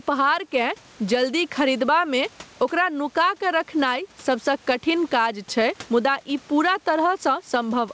उपहारकेँ जल्दी खरीदबामे ओकरा नुका कऽ रखने सबसँ कठिन काज छै मुदा ई पूरा तरहसँ सम्भव